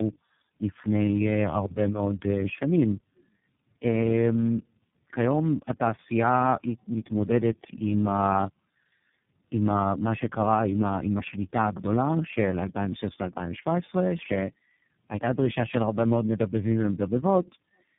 לפני הרבה מאוד שנים. אמ, כיום התעשייה מתמודדת עם, ה, עם ה, מה שקרה, עם, ה, עם השביתה הגדולה של 2016-2017, שהייתה דרישה של הרבה מאוד מדבבים ומדבבות,